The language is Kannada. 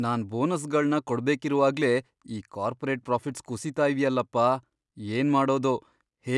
ನಾನ್ ಬೋನಸ್ಗಳ್ನ ಕೊಡ್ಬೇಕಿರುವಾಗ್ಲೇ ಈ ಕಾರ್ಪೊರೇಟ್ ಪ್ರಾಫಿಟ್ಸ್ ಕುಸೀತಾ ಇವ್ಯಲ್ಲಪ್ಪ, ಏನ್ಮಾಡೋದೋ,